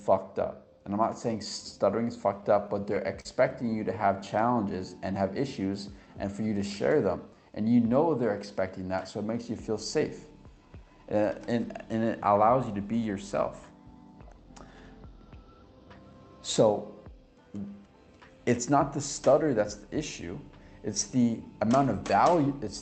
fucked up. And I'm not saying stuttering is fucked up, but they're expecting you to have challenges and have issues and for you to share them. And you know they're expecting that, so it makes you feel safe. Uh, and, and it allows you to be yourself. So it's not the stutter that's the issue. It's the amount of value. It's